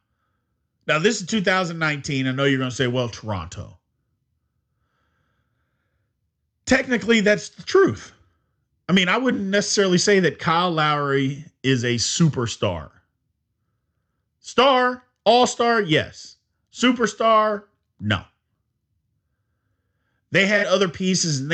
Now, this is 2019. I know you're going to say, well, Toronto. Technically, that's the truth. I mean, I wouldn't necessarily say that Kyle Lowry is a superstar. Star, all star, yes. Superstar, no. They had other pieces and